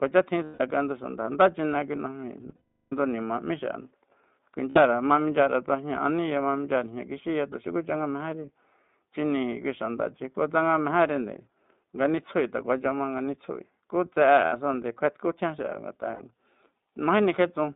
Kuacha tjin tse'e kandu xanda ndá chine kui najmíi kandu nima m'í xi'ande kuinchyare ma minchyare tsa jña aníya ma michyare jña kixíya tu xikucha nga mejénri chiniji kui xandachi ku tsanga mejénrinde nga nitsjui nde kuacha ma nga nitsjui ku tse'e'e nde kjuetkú tjian xi'a ngat'a nga majé nikjetsun